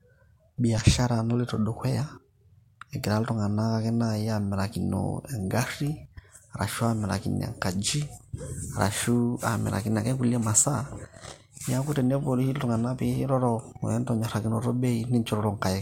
biashara naloito dukuya egira iltung'anak ake naaji amirakino engarri ashu amirakino enkaji arashu amirakino ake inkulie masaa niaku tenepuori iltung'anak piiroro wentonyorrakinoto bei ninchororo inkaik